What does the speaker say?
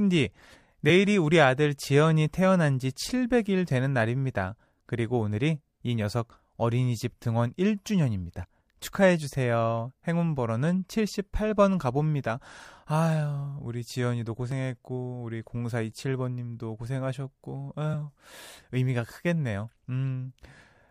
쿤디, 내일이 우리 아들 지연이 태어난 지 700일 되는 날입니다. 그리고 오늘이 이 녀석 어린이집 등원 1주년입니다. 축하해주세요. 행운 번호는 78번 가봅니다. 아휴 우리 지연이도 고생했고, 우리 0427번님도 고생하셨고, 아유, 의미가 크겠네요. 음,